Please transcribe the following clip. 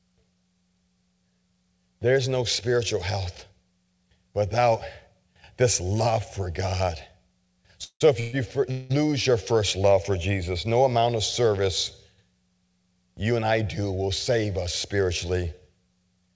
There's no spiritual health without this love for God. So if you lose your first love for Jesus, no amount of service you and I do will save us spiritually.